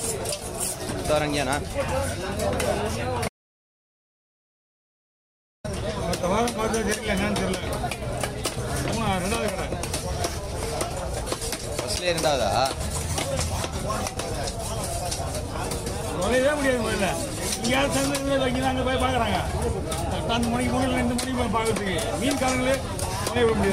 தொடங்கியாண்ணா தெரியல என்னன்னு தெரியல ரெண்டாவது கடை இதுலேயே ரெண்டாவதா நுழையவே முடியாது கோயிலில் எங்கேயாவது சந்தையில் வைக்கிறாங்க அங்கே போய் பார்க்குறாங்க பத்தாண்டு மணிக்கு கோயில் ரெண்டு மணிக்கு பார்க்கறதுக்கு மீன்காரங்களே நுழைய விட முடியாது